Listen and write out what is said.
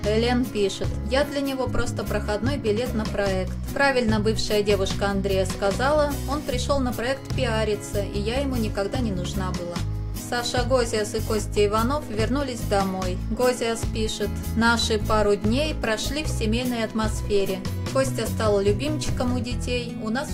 Элен пишет, я для него просто проходной билет на проект. Правильно бывшая девушка Андрея сказала, он пришел на проект пиариться, и я ему никогда не нужна была. Саша Гозиас и Костя Иванов вернулись домой. Гозиас пишет, наши пару дней прошли в семейной атмосфере. Костя стал любимчиком у детей, у нас в